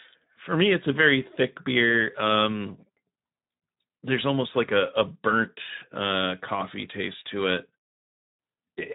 for me it's a very thick beer um there's almost like a, a burnt uh coffee taste to it. It,